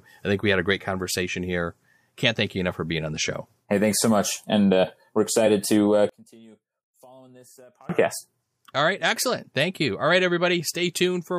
I think we had a great conversation here. Can't thank you enough for being on the show. Hey, thanks so much, and uh, we're excited to uh, continue following this uh, podcast. All right, excellent. Thank you. All right, everybody, stay tuned for